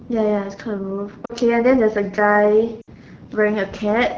ya ya is kind of roof okay and then there's a guy wearing a cap